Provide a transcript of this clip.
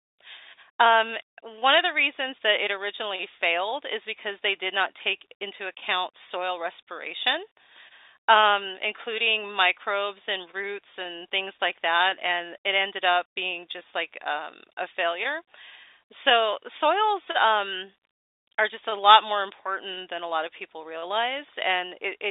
Um, one of the reasons that it originally failed is because they did not take into account soil respiration, um, including microbes and roots and things like that, and it ended up being just like um, a failure. So soils um, are just a lot more important than a lot of people realize, and it, it